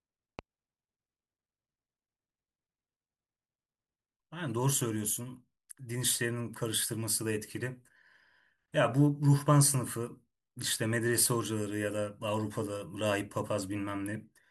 Yani doğru söylüyorsun. Din işlerinin karıştırması da etkili. Ya bu ruhban sınıfı işte medrese hocaları ya da Avrupa'da rahip papaz bilmem ne.